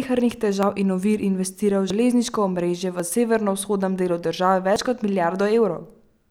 slehernih težav in ovir investirajo v železniško omrežje v severovzhodnem delu države več kot milijardo evrov?